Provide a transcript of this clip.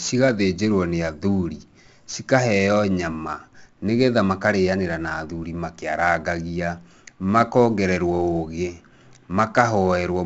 cigathĩnjĩrwo nĩ athuri, cikaheo nyama, nigetha makarĩanĩra na athuri makĩarangagia, makongererwo ũgĩ, makahoerwo,